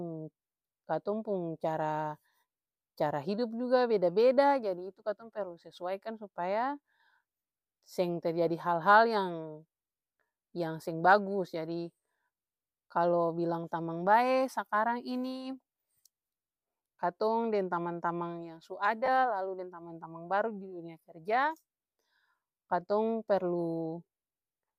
katong pung cara, cara hidup juga beda-beda jadi itu katong perlu sesuaikan supaya seng terjadi hal-hal yang seng bagus jadi kalu bilang tamang bae sakarang ini katong deng tamang-tamang yang su ada lalu deng tamang-tamang baru didunia karja katong perlu